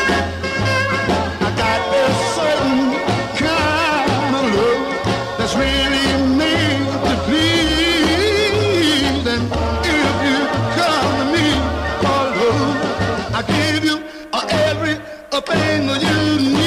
really means to please. And if you come to me for love, I give you a every a thing that you